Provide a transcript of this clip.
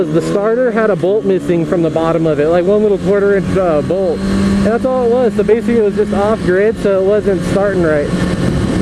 the starter had a bolt missing from the bottom of it, like one little quarter inch uh, bolt. And that's all it was. So basically it was just off grid, so it wasn't starting right.